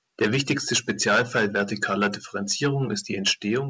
Der wichtigste Spezialfall vertikaler Differenzierung ist die Entstehung